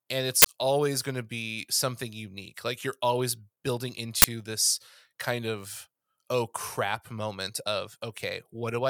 and it's always going to be something unique like you're always building into this kind of oh crap moment of okay what do